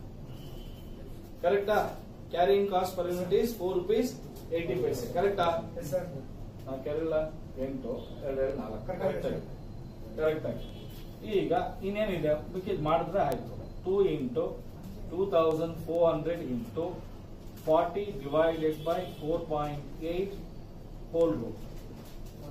ಕರೆಕ್ಟಾ carrying cost per unit is four rupees eighty ಪೈಸೆ ಕರೆಕ್ಟಾ ನಾವು ಕೇಳಿಲ್ಲ ಎಂಟು ಎರಡು ನಾಲ್ಕು ಕರೆಕ್ಟ್ ಆಗಿ ಕರೆಕ್ಟ್ ಆಗಿ ಈಗ ಇನ್ನೇನಿದೆ ಮಿಕ್ಕಿದ್ ಮಾಡಿದ್ರೆ ಆಯ್ತು two into 2400 into 40 divided by 4.8 whole root. 1